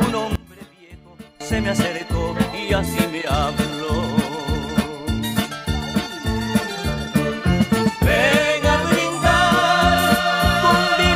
Un hombre viejo se me acercó y así me habló. Ven a brindar